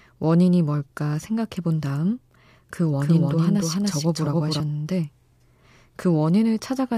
원인이 뭘까 생각해 본 다음 그 원인도 하나씩 적어보라고 하셨는데 그 원인을 찾아가는